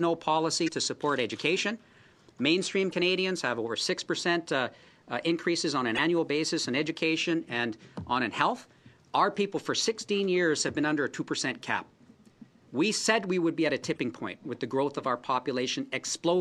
no policy to support education. Mainstream Canadians have over 6% uh, uh, increases on an annual basis in education and on in health. Our people for 16 years have been under a 2% cap. We said we would be at a tipping point with the growth of our population exploding